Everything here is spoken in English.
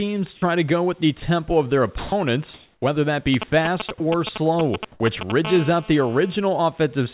teams try to go with the tempo of their opponents, whether that be fast or slow, which ridges up the original offensive